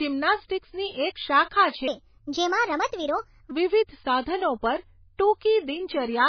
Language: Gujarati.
જિમ્નાસ્ટિક્સની એક શાખા છે જેમાં રમતવીરો વિવિધ સાધનો પર ટૂંકી દિનચર્યા